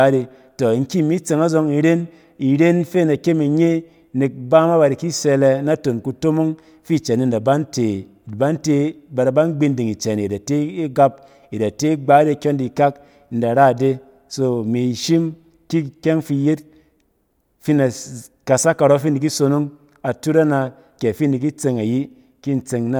e, in ki mi tsen azong in ren ren fi in da kyem inye mok iba ma ba di sete naton kutomong fi kn yin da ang se da baute agap i de te igbate kyɔn di ikak fe bar a ide, imi shim ki ikyang fi iyet fi in di kaga kan fi in di ki sonong atut ana kin tsɛng sonong na